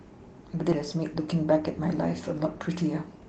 but if has made looking back at my life a lot prettier